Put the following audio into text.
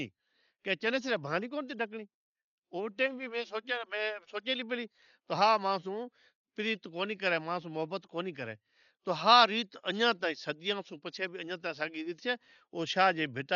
کہے چنیسر بھالی کونیں ڈھکنڑی او ٹیم میں سوچے لی کہ ہا ای ماں سوں پریت کونی ،کرے محبت کونیں کرے ،تو ہا ریت اجاں تائیں صدیاں سوں پچھے بھی ساگی پئی آوے۔ او شاہ جے بھٹائی